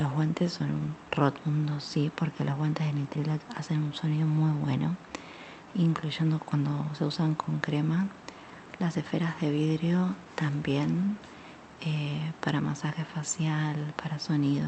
los guantes son rotundos, sí, porque los guantes de nitrilac hacen un sonido muy bueno, incluyendo cuando se usan con crema las esferas de vidrio también eh, para masaje facial, para sonidos,